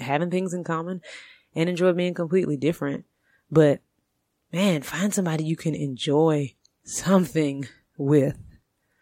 having things in common and enjoy being completely different. But man, find somebody you can enjoy something with.